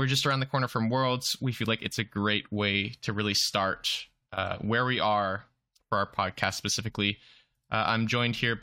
we're just around the corner from Worlds, we feel like it's a great way to really start uh, where we are for our podcast specifically. Uh, I'm joined here